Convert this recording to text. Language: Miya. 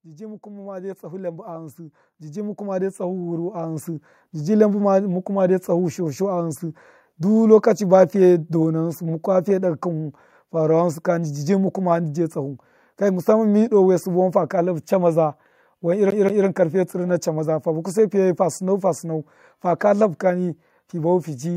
njṫji iyambṫ a ghṫnsṫ njṫji muku made lsahu ghṫru a ghṫnṫ, njṫji iyambṫ mad tsahu shosho a ghṫnsṫ, dulokaachi ba fiye dona ghṫnsṫ kmukwa fiye daga kṫnfu fa rawa ghṫnsṫ kani njṫji muku ma njṫji de tsahu, kai musamman mi doo wiya sṫbṫ, faka tlafu chamaza wan irin karfe tsṫr na chamaza, fa buku se pṫya wai fa sṫnau fa sṫnau fa ka tlahu kani fa bahu fa